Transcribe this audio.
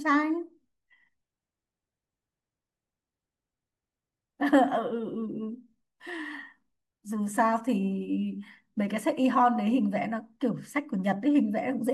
tranh ừ, ừ, ừ. ừ. dù sao thì mấy cái sách e-hon đấy hình vẽ nó kiểu sách của Nhật ấy hình vẽ cũng dễ